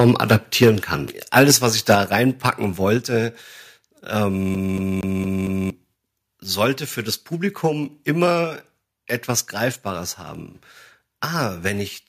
adaptieren kann. Alles, was ich da reinpacken wollte, ähm, sollte für das Publikum immer etwas Greifbares haben. Ah, wenn ich